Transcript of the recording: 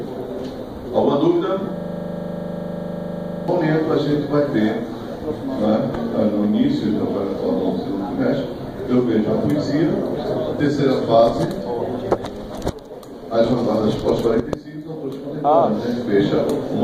Alguma dúvida? momento a gente vai ter, né, no início da preparação do segundo trimestre, eu vejo a poesia, a terceira fase, as jornadas pós-45, a próxima temporada, a gente fecha o